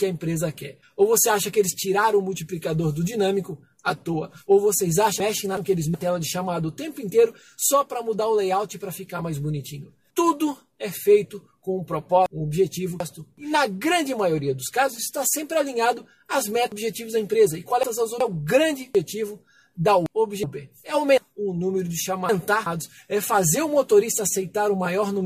a empresa quer. Ou você acha que eles tiraram o multiplicador do dinâmico à toa, ou vocês acham que eles mexem na tela de chamada o tempo inteiro só para mudar o layout para ficar mais bonitinho. Tudo é feito com um propósito, um objetivo. E na grande maioria dos casos, está sempre alinhado às metas, aos objetivos da empresa. E qual é o grande objetivo da Uber? É aumentar o número de chamados, é fazer o motorista aceitar o maior número